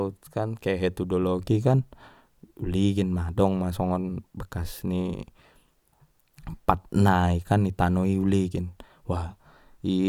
kan kehe tu doloki kan uligin ma dong ma songon bekas ni pat nai kan i tanoi uligin wah i